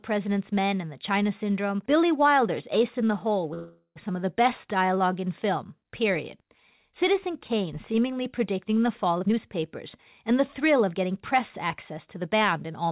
President's Men and the China Syndrome, Billy Wilder's Ace in the Hole with some of the best dialogue in film, period. Citizen Kane seemingly predicting the fall of newspapers and the thrill of getting press access to the band in